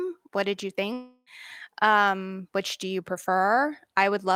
What did you think? Um, which do you prefer? I would love